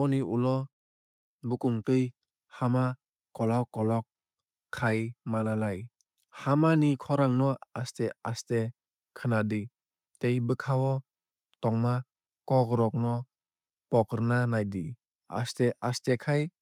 Aboni ulo bukungtwui hama kolok kolok khai ma nanai. Hama ni khorang no aste aste khwnadi tei bwkhao tongma kok rok no pogrwna naidi. Aste aste khai